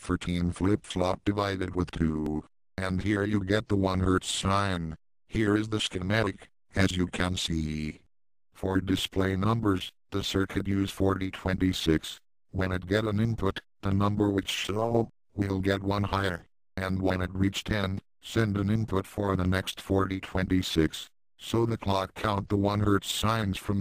4013 flip-flop divided with 2. And here you get the 1 Hz sign. Here is the schematic, as you can see. For display numbers, the circuit use 4026. When it get an input, the number which show, will get one higher. And when it reach 10, send an input for the next 4026. So the clock count the 1 Hz signs from